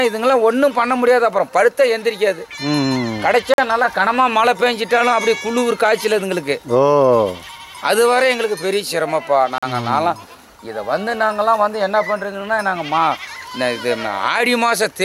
இதுங்களாம் ஒன்றும் பண்ண முடியாது அப்புறம் பருத்த எந்திரிக்காது கிடைச்சா நல்லா கனமா மழை பெஞ்சிட்டாலும் அப்படியே ஒரு காய்ச்சல் இதுங்களுக்கு அது வர எங்களுக்கு பெரிய சிரமப்பா நாங்கள் நாளாம் இதை வந்து நாங்கள்லாம் வந்து என்ன பண்றீங்கன்னா நாங்கள் மா இது ஆடி மாதம்